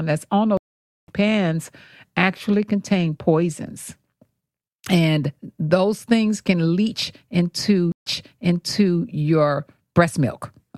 that's on those pans actually contain poisons. And those things can leach into your breast milk.